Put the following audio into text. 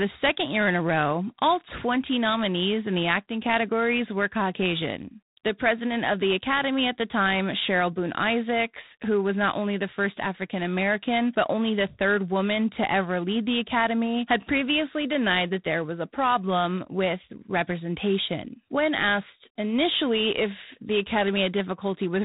the second year in a row, all 20 nominees in the acting categories were Caucasian. The president of the Academy at the time, Cheryl Boone Isaacs, who was not only the first African American, but only the third woman to ever lead the Academy, had previously denied that there was a problem with representation. When asked initially if the Academy had difficulty with